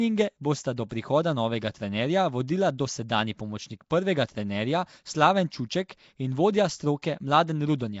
Treninge bosta do prihoda novega trenerja vodila dosedanji pomočnik prvega trenerja Slaven Čuček in vodja stroke Mladen Rudonja.